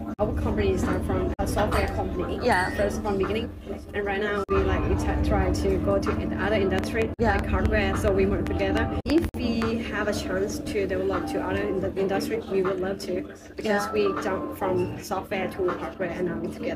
Our company is from a software company. Yeah. First from beginning and right now we like we try to go to the other industry yeah. like hardware. So we work together. If we have a chance to develop to other in the industry, we would love to because yeah. we jump from software to hardware and now we together.